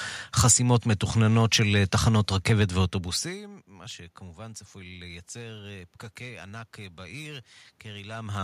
חסימות מתוכננות של אה, תחנות רכבת ואוטובוסים, מה שכמובן צפוי לייצר אה, פקקי ענק בעיר. קרי לאם